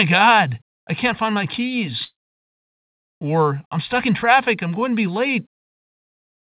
God, I can't find my keys. Or I'm stuck in traffic, I'm going to be late.